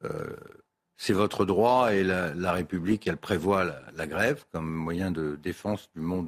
euh, c'est votre droit et la, République, elle prévoit la, grève comme moyen de défense du monde